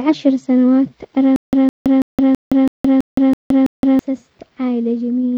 عشر سنوات ارى اسست عائلة جميلة